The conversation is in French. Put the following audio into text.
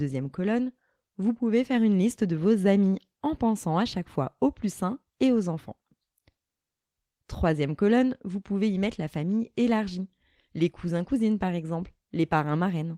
deuxième colonne, vous pouvez faire une liste de vos amis en pensant à chaque fois aux plus sains et aux enfants. Troisième colonne, vous pouvez y mettre la famille élargie, les cousins-cousines par exemple, les parrains-marraines.